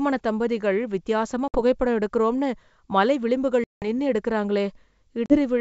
புதுமணத் தம்பதிகள், வித்யாசமா புகைப்படம் எடுக்கறோம்னு, மலை விளிம்புகளில் நின்னு எடுக்கறாங்களே... இடறி